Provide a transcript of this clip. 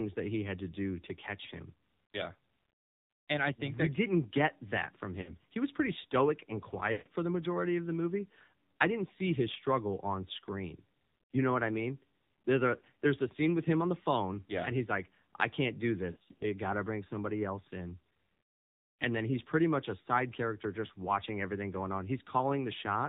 that he had to do to catch him. Yeah. And I think that we didn't get that from him. He was pretty stoic and quiet for the majority of the movie. I didn't see his struggle on screen. You know what I mean? There's a there's scene with him on the phone, Yeah. and he's like, "I can't do this. You got to bring somebody else in." And then he's pretty much a side character, just watching everything going on. He's calling the shots,